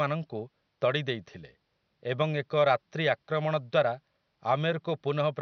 ତଡ଼ି ଦେଇଥିଲେ ଏବଂ ଏକ ରାତ୍ରିଆକ୍ରମଣ ଦ୍ୱାରା ଆମେର୍‌କୁ ପୁନଃପ୍ରାପ୍ତ